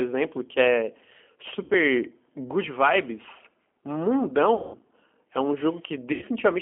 exemplo, que é super good vibes, mundão é um jogo que definitivamente